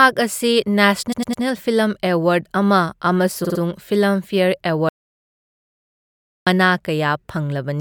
ꯑꯁꯤ national film award ꯑꯃ ꯑꯃꯁꯨꯡ ꯐꯤꯜꯝꯐ꯭ꯌꯔ ꯑꯦꯋꯥꯔꯗ ꯃꯅꯥ ꯀꯌꯥ ꯐꯪꯂꯕꯅꯤ꯫